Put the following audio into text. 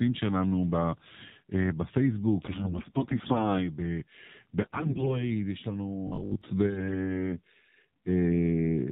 שלנו אה, בפייסבוק, יש לנו בספוטיפיי, באנדרואיד, יש לנו ערוץ ב, אה,